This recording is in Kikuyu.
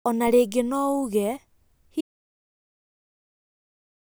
Ona rĩngĩ nouge: Hihi